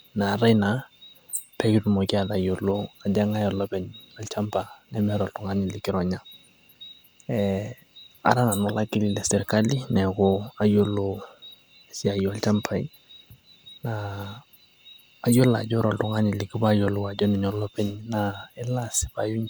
pee kitum atayiolo ajo keng'ae olopeny olchamba nimikindorongony.